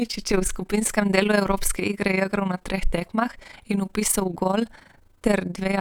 Iličić je v skupinskem delu evropske lige igral na treh tekmah in vpisal gol ter dve